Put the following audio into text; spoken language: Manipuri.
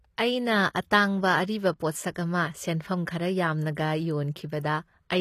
ꯑꯩꯅ ꯑꯇꯥꯡꯕ ꯑꯔꯤꯕ ꯄꯣꯠꯁꯛ ꯑꯃ ꯁꯦꯟꯐꯝ ꯈꯔ ꯌꯥꯝꯅꯒ ꯌꯣꯟꯈꯤꯕꯗ ꯑꯩ